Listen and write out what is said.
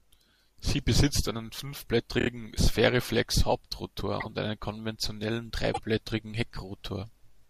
Sie besitzt einen fünfblättrigen Spheriflex-Hauptrotor und einen konventionellen dreiblättrigen Heckrotor.